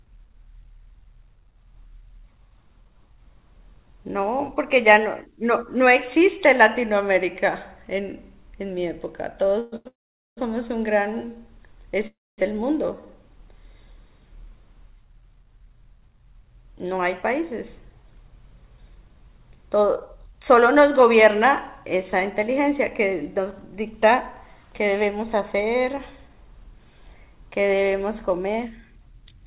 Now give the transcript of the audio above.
No, porque ya no, no, no existe Latinoamérica en, en mi época. Todos somos un gran... Es el mundo. No hay países. Todo, solo nos gobierna esa inteligencia que nos dicta qué debemos hacer, qué debemos comer.